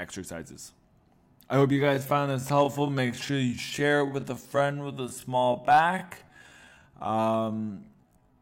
exercises. I hope you guys find this helpful. Make sure you share it with a friend with a small back um,